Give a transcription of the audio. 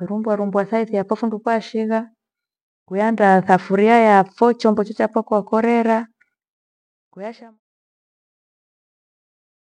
kurumbuo rumbuo thaithi yako fundu kwashigha, iandaa safuria yafo chombo chochafo kokorera. Kwiasha moro wafo kwewikia nguku